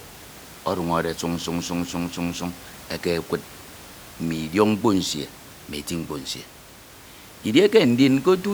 ọduñore suñ suñ suñ suñ ekekud mmidiọk mkpo nsie ma eti mkpo nsie. edieke ndiri ke otu